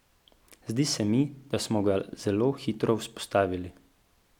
Zdi se mi, da smo ga zelo hitro vzpostavili.